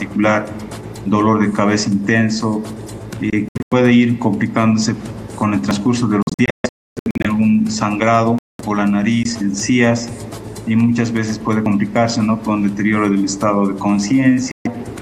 articular, dolor de cabeza intenso, eh, que puede ir complicándose con el transcurso de los días puede tener un sangrado por la nariz, encías y muchas veces puede complicarse ¿no? con deterioro del estado de conciencia.